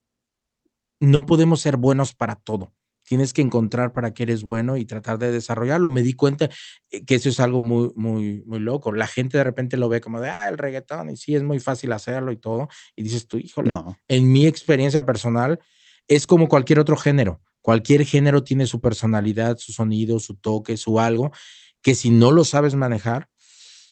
No podemos ser buenos para todo tienes que encontrar para qué eres bueno y tratar de desarrollarlo. Me di cuenta eh, que eso es algo muy, muy, muy loco. La gente de repente lo ve como de, ah, el reggaetón, y sí, es muy fácil hacerlo y todo. Y dices tú, híjole, no. en mi experiencia personal, es como cualquier otro género. Cualquier género tiene su personalidad, su sonido, su toque, su algo, que si no lo sabes manejar,